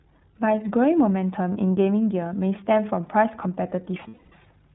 but its growing momentum in gaming gear may stem from price competitiveness